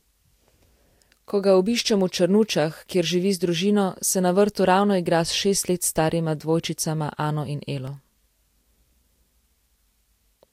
Ko ga obiščem v Črnučah, kjer živi z družino, se na vrtu ravno igra s šest let starima dvojčicama Ano in Elo.